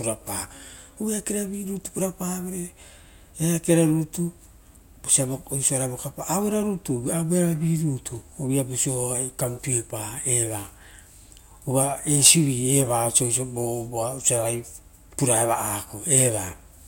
purapa aeake ravirutu purapavere akerarutu auena rutu osa ooisio vokapa aunarutu viapaso oai kavupiepa eva uva eisivi eva osa ragai pura eva ako eva.